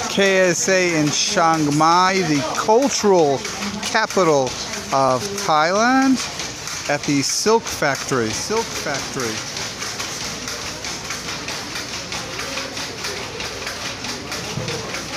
KSA in Chiang Mai, the cultural capital of Thailand, at the silk factory.